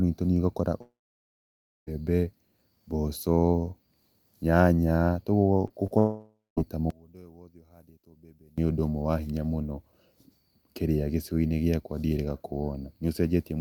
tũnini tũnini, ũgakora mbembe, mboco, nyanya kogwo gũkora mũgũnda ũyũ wothe ũhandĩtwo mbembe nĩũndũ wa hinya mũno kĩrĩa gĩcigo-inĩ gĩakwa, ndiĩrĩga kuwona, nĩũcenjetie